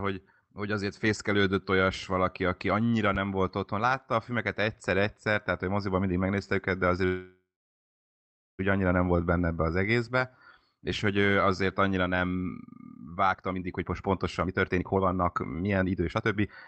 hogy, hogy azért fészkelődött olyas valaki, aki annyira nem volt otthon. Látta a filmeket egyszer-egyszer, tehát hogy moziban mindig megnézte őket, de azért úgy annyira nem volt benne ebbe az egészbe, és hogy ő azért annyira nem vágta mindig, hogy most pontosan mi történik, hol vannak, milyen idő, stb